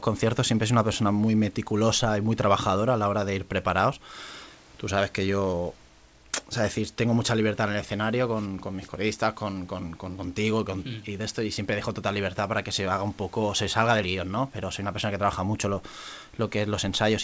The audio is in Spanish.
conciertos siempre es una persona muy meticulosa y muy trabajadora a la hora de ir preparados. Tú sabes que yo o sea, decir, tengo mucha libertad en el escenario con, mis coristas, con, contigo mm. y de esto, y siempre dejo total libertad para que se haga un poco, o se salga del guión, ¿no? Pero soy una persona que trabaja mucho lo, que es los ensayos